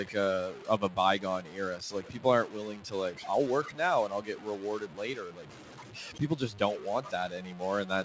like a uh, of a bygone era so like people aren't willing to like i'll work now and i'll get rewarded later like people just don't want that anymore and that's yeah.